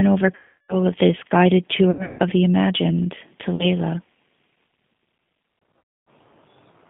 over control of this guided tour of the imagined to Layla.